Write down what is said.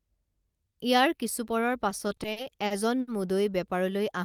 ইয়াৰ কিছুপৰৰ পাছতে এজন মুদৈ বেপাৰলৈ